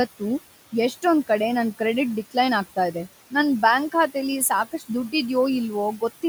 ಇವತ್ತು ಎಷ್ಟೊಂದ್ಕಡೆ ನನ್ ಕ್ರೆಡಿಟ್ ಡಿಕ್ಲೈನ್ ಆಗ್ತಾ ಇದೆ. ನನ್ ಬ್ಯಾಂಕ್ ಖಾತೆಲಿ ಸಾಕಷ್ಟ್ ದುಡ್ಡಿದ್ಯೋ ಇಲ್ವೋ ಗೊತ್ತಿಲ್ಲ.